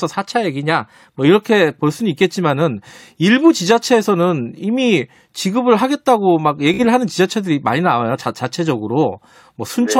4차 얘기냐 뭐 이렇게 볼 수는 있겠지만은 일부 지자체에서는 이미 지급을 하겠다고 막 얘기를 하는 지자체들이 많이 나와요 자, 자체적으로 뭐 순천도